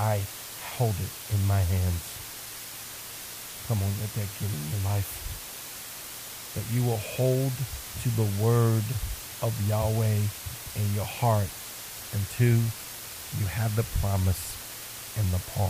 I hold it in my hands. Come on, let that get in your life that you will hold to the word of Yahweh in your heart. And two, you have the promise in the palm